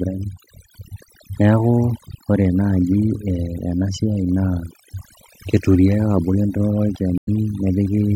aitobiraki. Neeku ore naaji ena siai naa keturi ake abori entonota olchani nepiki